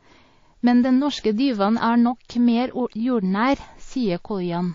Men den norske divaen er nok mer jordnær , sier Kojan.